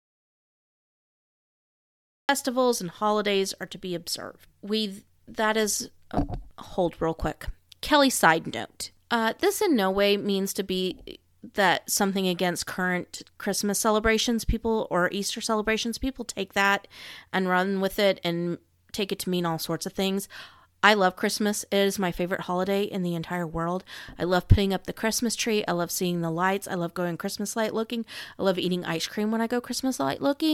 festivals and holidays are to be observed. We that is oh, hold real quick. Kelli side note. Uh, this in no way means to be that something against current Christmas celebrations people or Easter celebrations people take that and run with it and take it to mean all sorts of things. I love Christmas. It is my favorite holiday in the entire world. I love putting up the Christmas tree. I love seeing the lights. I love going Christmas light looking. I love eating ice cream when I go Christmas light looking.